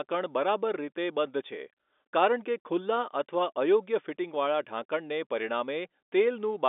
ઢાંકણ બરાબર રીતે બંધ છે કારણ કે ખુલ્લા અથવા અયોગ્ય ફિટિંગ વાળા ઢાંકણને પરિણામે તેલનું